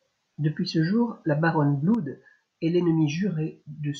Depuis ce jour, la Baronne Blood est l'ennemie jurée de